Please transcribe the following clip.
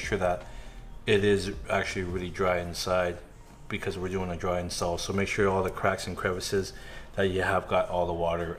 sure that it is actually really dry inside because we're doing a dry install. So make sure all the cracks and crevices that you have got all the water